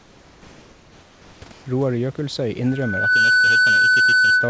Roar Ljøkelsøy innrømmer at de norske hopperne ikke fikk den starten